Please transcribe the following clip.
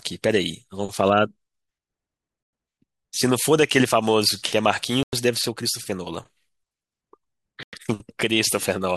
aqui. Peraí. Vamos falar. Se não for daquele famoso que é Marquinhos, deve ser o Christopher Nolan. Christopher